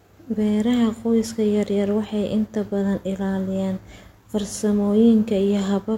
Beeraha qoyska yaryar waxay inta badan ilaaliyaan farsamooyinka iyo